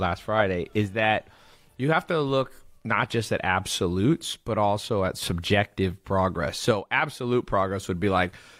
last Friday is that you have to look not just at absolutes but also at subjective progress. So absolute progress would be like